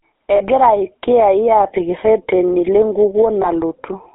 Egira ilkiyai aapik irreteni lenkukuo nalotu